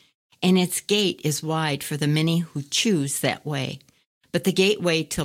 and its gate is wide for the many who choose that way. But the gateway to